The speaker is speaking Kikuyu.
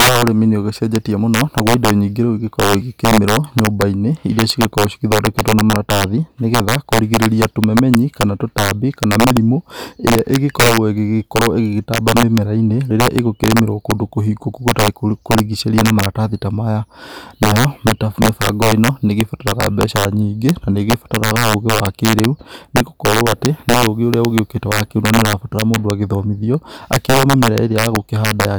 wa ũrĩmi nĩ ũgĩcenjetie mũno naguo ĩndo nyingĩ rĩu ĩgĩkoragwo ĩgĩkĩrĩmĩrwo nyumba-inĩ ĩria cĩgĩkoragwo cithondeketwo na maratathi, nĩgetha kũrigĩrĩria tũmemenyi kana tũtambi kana mĩrimũ ĩrĩa ĩgĩkoragwo ĩgĩkorwo ĩgĩtamba mĩmera-inĩ rĩrĩa ĩgũkĩrĩmĩrwo kũndũ kũhingũku gũtarĩ kũrigicĩrie na maratathi ta maya. Nayo mĩbango ĩno nĩ gĩbataraga mbeca nyingĩ, na nĩ gĩbataraga ũgĩ wa kĩrĩu, nĩgũkorwo atĩ nĩ ũgĩ ũrĩa ũgĩũkĩte wa kĩrĩu na nĩ ũrabatara mũndũ agĩthomithio akĩrwo mĩmera ĩrĩa ya gũkĩhanda ya